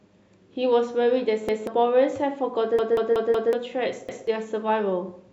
he was worried that Singaporeans have forgotten all the critical threats to their survival